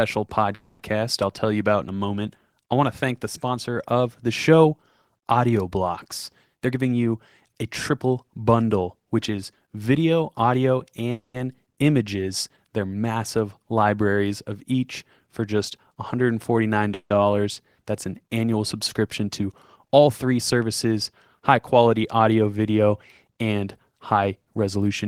podcast I'll tell you about in a moment, I want to thank the sponsor of the show, Audio Blocks. They're giving you a triple bundle, which is video, audio, and images. They're massive libraries of each for just $149. That's an annual subscription to all three services high quality audio, video, and high resolution